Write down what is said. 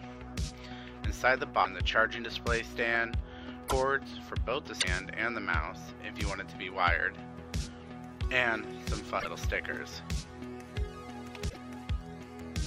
Inside the box, find the charging display stand, cords for both the stand and the mouse if you want it to be wired, and some fun little stickers.